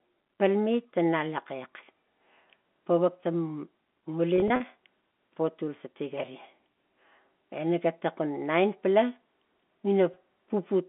palmit a ngalaxex pavuak tang ngulina potul tang tigiri e nag atokon nainpla ngina pupu